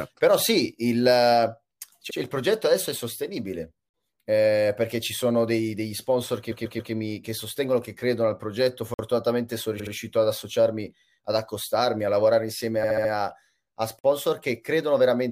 Però sì, il, cioè il, progetto adesso è sostenibile. Eh, perché ci sono dei, degli sponsor che mi che sostengono, che credono al progetto. Fortunatamente sono riuscito ad associarmi, ad accostarmi, a lavorare insieme a, a sponsor che credono veramente